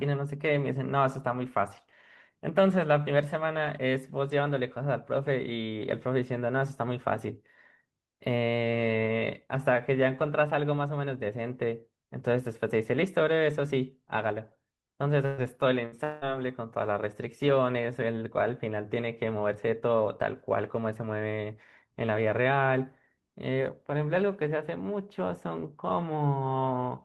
tiene no sé qué. Y me dicen, no, eso está muy fácil. Entonces la primera semana es vos llevándole cosas al profe y el profe diciendo, no, eso está muy fácil eh, hasta que ya encontrás algo más o menos decente. Entonces después te dice, listo, breve, eso sí, hágalo. Entonces haces todo el ensamble con todas las restricciones, el cual al final tiene que moverse todo tal cual como se mueve en la vida real. Eh, por ejemplo, algo que se hace mucho son como,